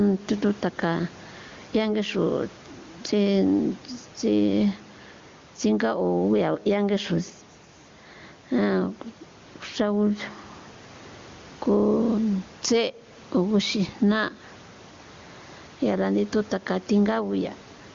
nditun taka ya ngaxru tsi tsi tsinga u ya ngexru xra kutse o guxijna ya la ndithun taka tinga guya